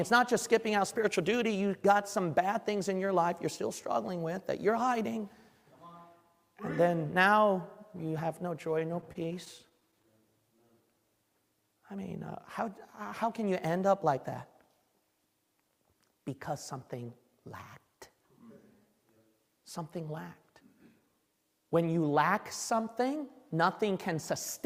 it's not just skipping out spiritual duty. You got some bad things in your life you're still struggling with that you're hiding. And then now you have no joy, no peace. I mean, uh, how, how can you end up like that? because something lacked. Something lacked. When you lack something, nothing can